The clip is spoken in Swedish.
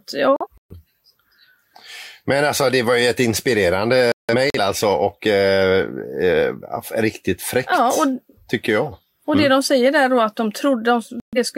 att, ja. Men alltså det var ju ett inspirerande mejl alltså och eh, eh riktigt fräckt ja, och, tycker jag. Och det mm. de säger där då att de trodde, de,